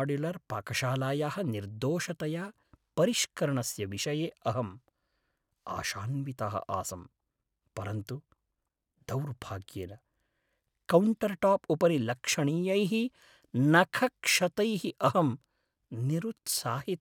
माड्युलर्पाकशालायाः निर्दोषतया परिष्करणस्य विषये अहम् आशान्वितः आसं, परन्तु दुौर्भाग्येन, कौण्टर्टाप् उपरि लक्षणीयैः नखक्षतैः अहं निरुत्साहितः